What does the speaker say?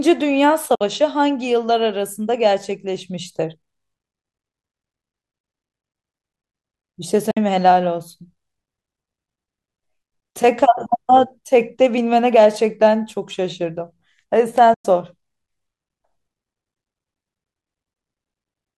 Dünya Savaşı hangi yıllar arasında gerçekleşmiştir? Bir şey söyleyeyim mi? Helal olsun. Tek atma, tekte bilmene gerçekten çok şaşırdım. Hadi sen sor.